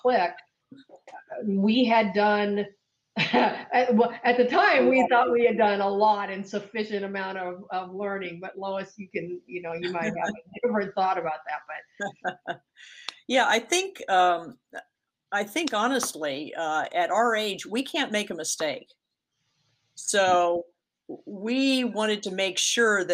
click uh, we had done at, well, at, the time we thought we had done a lot and sufficient amount of, of learning but lois you can you know you might have a different thought about that but yeah i think um, i think honestly uh, at our age we can't make a mistake so we wanted to make sure that